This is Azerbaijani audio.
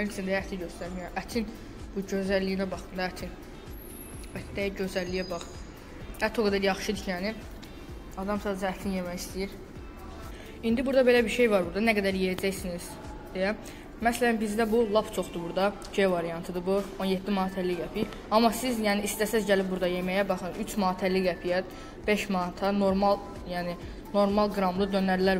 içində əti göstərməyəm. Yəni, ətin bu gözəlliyinə baxın, ətin. Ətdəyi gözəlliyə bax. Ət o qədər yaxşıdır ki, yəni adam sadəcə ətin yemək istəyir. İndi burada belə bir şey var burada. Nə qədər yeyəcəksiniz? deyə. Məsələn bizdə bu lap çoxdur burada. C variantıdır bu. 17 manat 50 qəpik. Amma siz yəni istəsəz gəlib burada yeməyə baxın. 3 manat 50 qəpiyə, 5 manata normal, yəni normal qramlı dönərlər